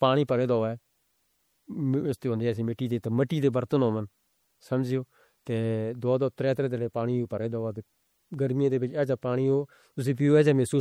پانی پڑے دوں واہے۔ مٹی تے برطن ہوندے تھے، سمجھو، دو دو، تری تری تے پانی پڑے دوں واہے۔ گرمیہ تے بچے ایسے پانی ہو، تسی پیو ایسے محسوس